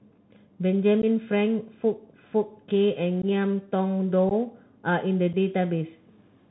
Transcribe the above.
Benjamin Frank Foong Fook Kay and Ngiam Tong Dow are in the database